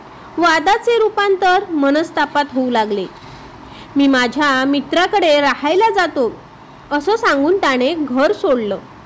वादाचे रूपांतर मनस्तापात होऊ लागले मी माझ्या मित्राकडे राहायला जातो असं सांगून त्याने घर सोडलं